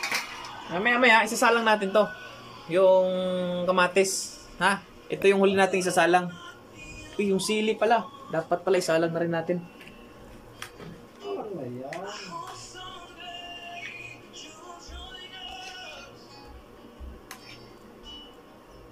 Mamaya-maya, isasalang natin to yung kamatis. Ha? Ito yung huli nating isasalang. Uy, yung sili pala. Dapat pala isalang na rin natin.